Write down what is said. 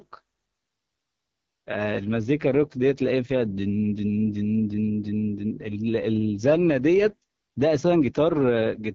الروك آه، المزيكا الروك ديت تلاقي فيها دن دن دن دن دن دن ال- الزنة ديت ده اساسا جيتار آه،